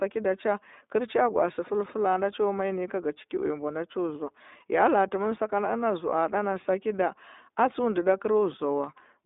saki da cha kɚl cha gwaa sɚ fɚl fɚla cho mai ka ga cho ki uya mbwa cho zoa ya a loa tɚmɚn sakana ɚna zoa a ɗa na sakida atsue nde da kɚra o zoa wa